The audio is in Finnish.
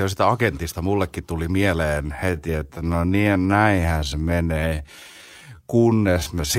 sitä agentista mullekin tuli mieleen heti, että no niin, näinhän se menee, kunnes mä